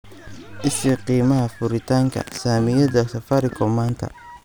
i sii qiimaha furitaanka saamiyada safaricom maanta